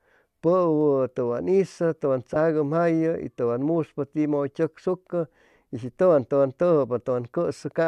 pʉwʉ tʉwan izʉ tʉwan tzagʉnjayʉ y tʉwan muspa timʉdʉ hʉy tzʉcsucʉ y shi tʉwan tʉwan tʉjʉpa tʉwan cʉsʉpʉ